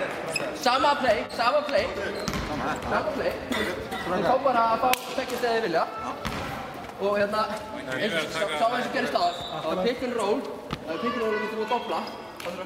Samen play, samen play. Við fáum bara að fá fekkist eða þið vilja og hérna, þá eins og gerist aðal þá er pick and roll þá er pick and roll og þú þurfum að dobla og þú